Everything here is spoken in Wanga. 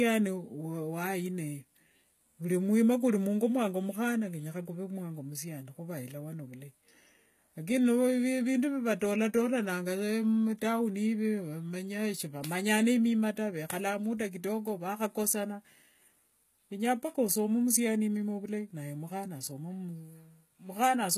we aina eyo vuri mwima kuri mwingo mwavu mukhana kenyekhana kuve mwavumusiani khuvelewane, lakini vindu vya vatolanga saa mutown evo vamenyayo sivamanyane mima taa, vekhala muda kidogo vakhakosana, kenyanga mpaka osome musiani mima vulai, mukhana